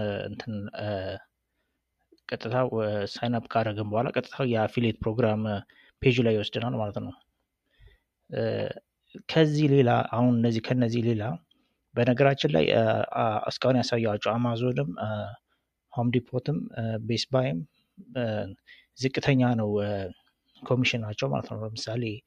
እንትን ቀጥታ ሳይን አፕ ካደረግን በኋላ ቀጥታ የአፊሊየት ፕሮግራም ፔጁ ላይ ይወስደናል ማለት ነው። ከዚህ ሌላ አሁን እነዚህ ከነዚህ ሌላ በነገራችን ላይ እስካሁን ያሳያቸው አማዞንም ሆምዲፖትም ቤስባይም ዝቅተኛ ነው ኮሚሽን ናቸው ማለት ነው። ለምሳሌ